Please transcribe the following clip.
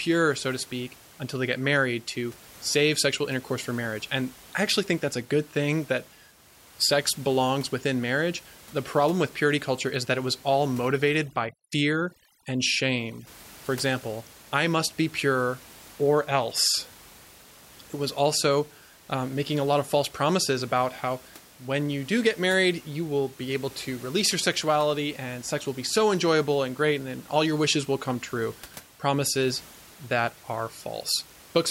pure, so to speak, until they get married to save sexual intercourse for marriage. And I actually think that's a good thing that sex belongs within marriage. The problem with purity culture is that it was all motivated by fear and shame. For example, I must be pure or else. It was also um, making a lot of false promises about how when you do get married, you will be able to release your sexuality and sex will be so enjoyable and great and, and all your wishes will come true. Promises that are false. Books